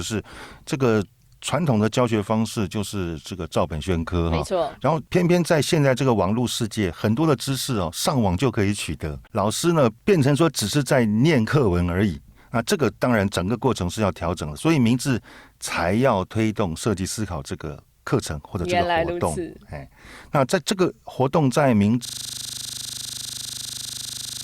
是这个传统的教学方式就是这个照本宣科哈，没错。然后偏偏在现在这个网络世界，很多的知识哦上网就可以取得，老师呢变成说只是在念课文而已啊，这个当然整个过程是要调整了，所以明治才要推动设计思考这个。课程或者这个活动，哎，那在这个活动在明